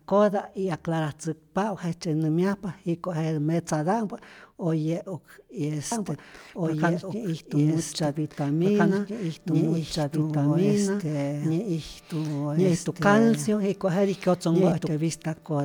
vista'kota' y aclaratzäkpa'uk jejtzye nämyajpa, jiko' je metzata'mpä oye'uk, y este por que janu'sy nyä'ijtu mucha vitamina, nyä'ijtu este nyä'ijtu calcio, jiko' jetij kyotzonhpa äjtyä vistakota',